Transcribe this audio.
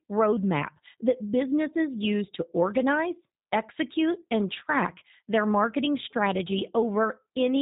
roadmap that businesses use to organize, execute and track their marketing strategy over any